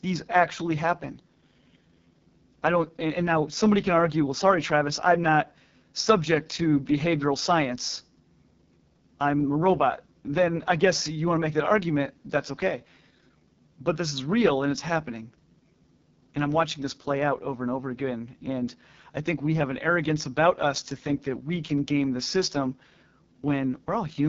These actually happen. I don't, and now somebody can argue, well, sorry, Travis, I'm not subject to behavioral science. I'm a robot then I guess you want to make that argument, that's okay. But this is real and it's happening. And I'm watching this play out over and over again. And I think we have an arrogance about us to think that we can game the system when we're all